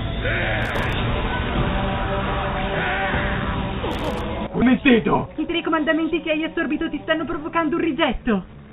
Quel mentito! I tre comandamenti che hai assorbito ti stanno provocando un rigetto!